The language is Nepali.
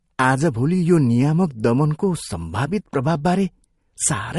आजभोलि यो नियामक दमनको सम्भावित प्रभावबारे साह्रै